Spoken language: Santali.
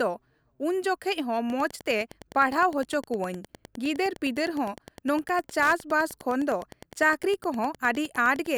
ᱫᱚ ᱩᱱᱡᱚᱠᱷᱮᱡ ᱦᱚᱸ ᱢᱚᱸᱡᱽᱛᱮ ᱯᱟᱲᱦᱟᱣ ᱦᱚᱪᱚ ᱠᱚᱣᱟᱹᱧ ᱜᱤᱫᱟᱹᱨ ᱯᱤᱫᱟᱹᱨ ᱦᱚᱸ ᱱᱚᱝᱠᱟ ᱪᱟᱥᱵᱟᱥ ᱠᱷᱚᱱ ᱫᱚ ᱪᱟᱹᱠᱨᱤ ᱠᱚᱦᱚᱸ ᱟᱹᱰᱤ ᱟᱸᱴᱜᱮ